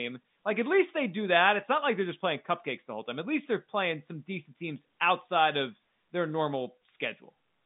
game. Like at least they do that. It's not like they're just playing cupcakes the whole time. At least they're playing some decent teams outside of their normal schedule.